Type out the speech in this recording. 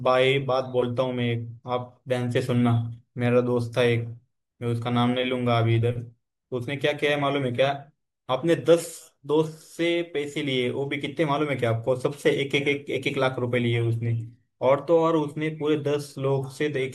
by बात बोलता हूँ मैं एक आप ध्यान से सुनना मेरा दोस्त था एक मैं उसका नाम नहीं लूंगा अभी इधर तो उसने क्या किया है मालूम है क्या आपने दस दोस्त से पैसे लिए वो भी कितने मालूम है क्या आपको सबसे एक एक एक एक एक लाख रुपए लिए उसने और तो और उसने पूरे दस लोग से एक